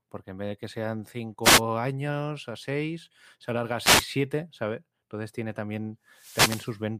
porque en vez de que sean cinco años a seis, se alarga a 6, 7, ¿sabes? Entonces tiene también, también sus